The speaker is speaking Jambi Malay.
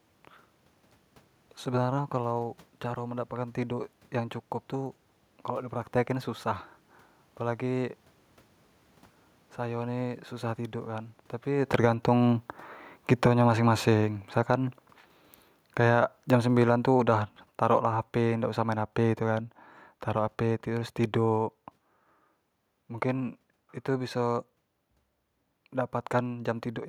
sekarang kalau caro mendapat kan tiduk yang cukup tu kalo di praktek in tu susah, apo lagi sayo ni, susah tiduk kan tapi tergantung kito nyo masing masing, misal kan kayak jam sembilan tu udah tarok lah hp dah usah lah main hp kan, terus tiduk, mungkin itu biso dapatkan jam tiduk